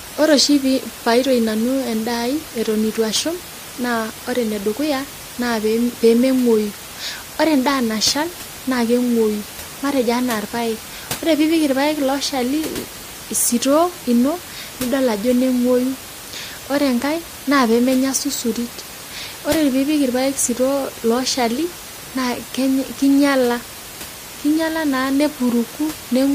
Ore pee aaitoi Nanu endaai eton eitu ashum naa ore ene dukuya naa pee meng'uoyu, ore endaa nashal naa keng'uoyu matejo enaa irpaek, ore pii pik irpaek looshali sitoo ino nidol ajo neng'uoyu. ore enkae naa pee menya isusurit, ore piipik irpaek ooshali sitoo looshali naa kinyala kinyala naa nepuruku,